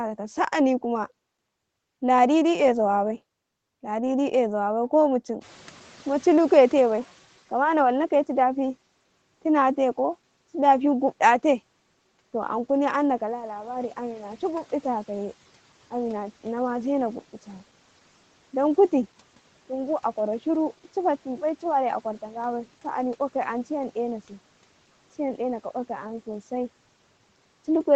ka sa'ani hma ladidi e zawa bai ladidi e zawa bai ko mucunima ci dukwate bai gama na walnakaye ci dafi tunate ko ci defi guf date to an kuni yan na kala labarata amina ci guf dita kauye amina inama se na gufudi cakau dan kuti tungu a kwara shiru ci fati bai ci wali a kwar ta nga bai fa ami kwake yande nasa, ci yandena ka kwaka ayan sosai ci nukwe